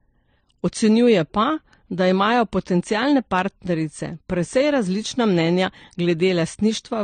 Ocenjuje pa, da imajo potencialne partnerice precej različna mnenja glede lastništva